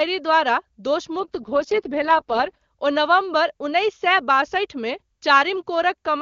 द्वारा दोषमुक्त घोषित भेलापर, ओ नवम्बर उन्नैस सए बासठिमे चारिम कोरक कमान